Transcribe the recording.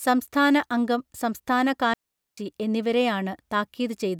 സംസ്ഥാന അംഗം സംസ്ഥാന കാര്യദർശി എന്നിവരെയാണ് താക്കീത് ചെയ്തത്